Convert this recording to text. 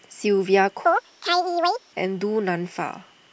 Sylvia Kho Chai Yee Wei and Du Nanfa